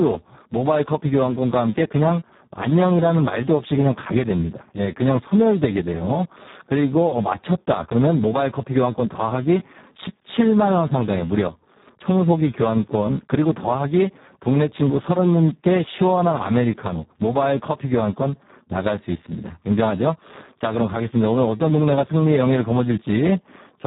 모바일 커피 교환권과 함께 그냥 안녕이라는 말도 없이 그냥 가게 됩니다. 예, 그냥 소멸되게 돼요. 그리고 어, 맞췄다. 그러면 모바일 커피 교환권 더하기 17만 원 상당의 무료 청소기 교환권 그리고 더하기 동네 친구 30분께 시원한 아메리카노 모바일 커피 교환권 나갈 수 있습니다. 굉장하죠? 자 그럼 가겠습니다. 오늘 어떤 동네가 승리의 영예를 거머쥘지